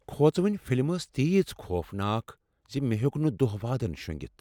كھوژوٕنۍ film ٲس تیژ خوفناک زِ مےٚ ہیوٚک نہٕ دۄہ وادن شونگِتھ۔